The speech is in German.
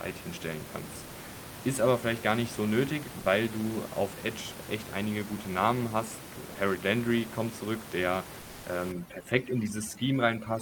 hinstellen kannst. Ist aber vielleicht gar nicht so nötig, weil du auf Edge echt einige gute Namen hast. Harry Landry kommt zurück, der ähm, perfekt in dieses Scheme reinpasst. Auch